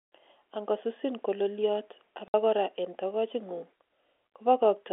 angosusin kololiot, abakora en togoch ingung, kobogoktoi